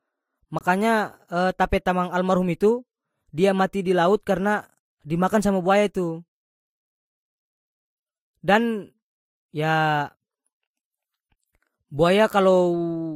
makanya ta pe tamang almarhum itu dia mati di laut karena dimakan sama buaya itu dan yah buaya kalow